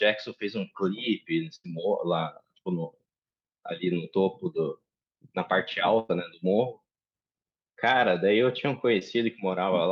Jackson fez um clipe nesse morro, lá, tipo, no- ali no topo do. Na parte alta, né, do morro. Cara, daí eu tinha um conhecido que morava